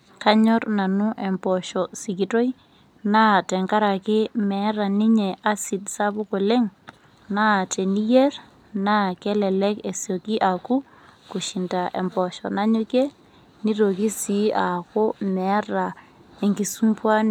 kanyor nanu emposho sikitoi , naa tenkaraki meeta ninye acid sapuk oleng , naa teniyier naa kelelek esioki aku kushinda empoosho nanyokie , nitoki sii aaku meeta enkisumpuanisho